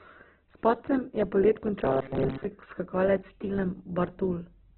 S padcem je polet končal slovenski skakalec Tilen Bartol.